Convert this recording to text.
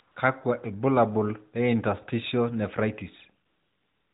Kakwa ibulabul interstitial nephritis?